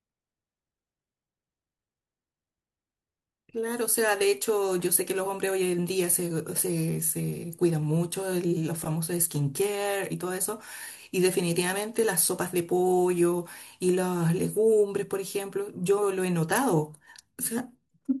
Claro, o sea, de hecho, yo sé que los hombres hoy en día se, se, se cuidan mucho, el- los famosos skincare y todo eso, y definitivamente las sopas de pollo y las legumbres, por ejemplo, yo lo he notado. O sea,